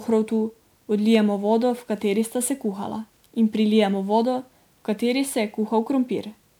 ohrovtu odlijemo vodo, v kateri sta se kuhala, in prilijemo vodo, v kateri se je kuhal krompir,